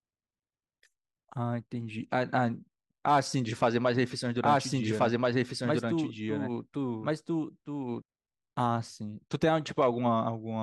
Ah, entendi. Ah, ah, ah, sim, de fazer mais refeições durante o dia, né? Mas tu, tu, tu... Ah, sim. Tu tem, tipo, alguma, alguma